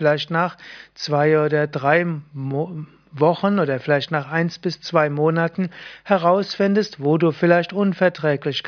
vielleicht nach zwei oder drei Mo Wochen oder vielleicht nach eins bis zwei Monaten herausfindest, wo du vielleicht Unverträglichkeiten